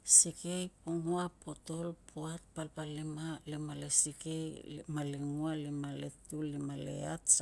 Sikei, pongua, potol, puat, palpalima, lima le sikei, lima lengua, limale tul, lima le iat,